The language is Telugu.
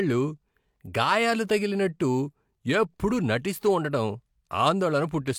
గాయాలు తగిలినట్టు ఎప్పుడూ నటిస్తూ ఉండడం ఆందోళన